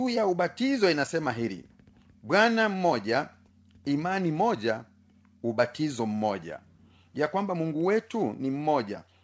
ya ubatizo inasema hili bwana mmoja imani moja ubatizo mmoja ya kwamba mungu wetu ni mmoja